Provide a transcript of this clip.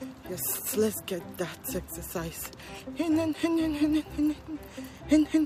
Yes, let's get that exercise. Hin, hin, hin, hin, hin, hin, hin, hin,